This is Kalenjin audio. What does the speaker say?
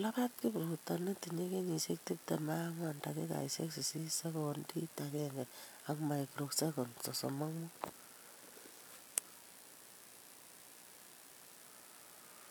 Kilabate Kipruto ne tinyei kenyisiek tiptem ak ang'wan dakikaishek sisit, sekondit agenge and microseconds sosom ak muut